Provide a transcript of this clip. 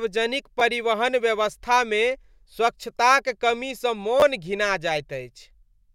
सार्वजनिक परिवहन व्यवस्थामे स्वच्छताक कमीसँ मन घिना जाइत अछि।